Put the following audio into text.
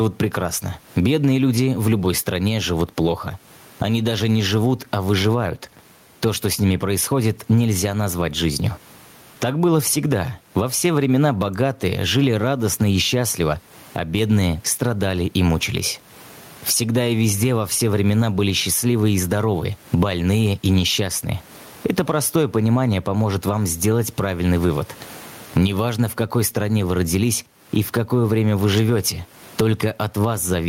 живут прекрасно. Бедные люди в любой стране живут плохо. Они даже не живут, а выживают. То, что с ними происходит, нельзя назвать жизнью. Так было всегда. Во все времена богатые жили радостно и счастливо, а бедные страдали и мучились. Всегда и везде во все времена были счастливые и здоровые, больные и несчастные. Это простое понимание поможет вам сделать правильный вывод. Неважно, в какой стране вы родились и в какое время вы живете, только от вас